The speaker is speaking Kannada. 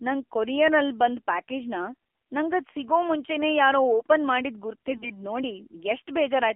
ನಂಗ್ ಕೊರಿಯರಲ್ಲ್ ಬಂದ್ ಪ್ಯಾಕೇಜ್ನ ನಂಗದ್‌ ಸಿಗೋ ಮುಂಚೆನೇ ಯಾರೋ ಓಪನ್‌ ಮಾಡಿದ್‌ ಗುರ್ತಿದ್ದಿದ್ ನೋಡಿ ಎಷ್ಟ್‌ ಬೇಜಾರಾಯ್ತು